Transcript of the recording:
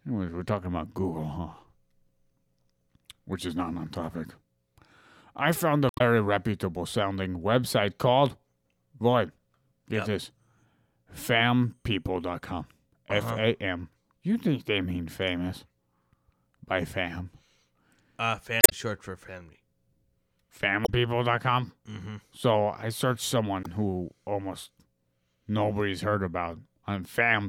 Anyways, we're talking about Google, huh? Which is not on topic. I found a very reputable sounding website called Void. Get yep. this. Fampeople.com. Uh-huh. F A M. You think they mean famous by fam? Uh, fam short for family. Familypeople.com? Mm-hmm. So I searched someone who almost nobody's heard about on fam